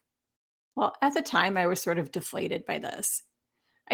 Well, at the time, I was sort of deflated by this. I